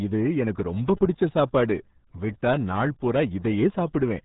இது எனக்கு ரொம்ப பிடிச்ச சாப்பாடு. விட்டா நாள் பூரா இதையே சாப்பிடுவேன்.